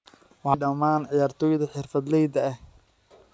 “Waxaan dhammaan ciyaartoyda xirfadleyda ah.